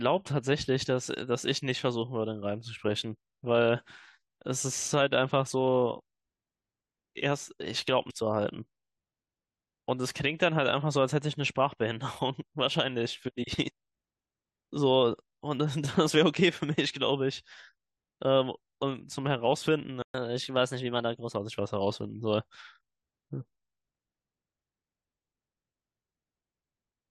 glaube tatsächlich, dass, dass ich nicht versuchen würde, in Reimen zu sprechen, weil es ist halt einfach so, erst, ich glaube aufrechtzuerhalten. Und es klingt dann halt einfach so, als hätte ich eine Sprachbehinderung, wahrscheinlich für die, So, und das, das wäre okay für mich, glaube ich. Ähm, und zum Herausfinden, äh, ich weiß nicht, wie man da großartig was herausfinden soll.